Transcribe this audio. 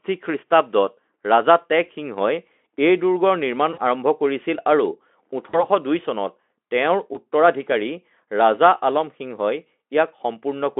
খ্ৰীষ্টাব্দত ৰাজা তেগ সিংহই এই দুৰ্গৰ নিৰ্মাণ আৰম্ভ কৰিছিল আৰু ১৮০২ চনত তেওঁৰ উত্তৰাধিকাৰী ৰাজা আলম সিংহই ইয়াক সম্পূৰ্ণ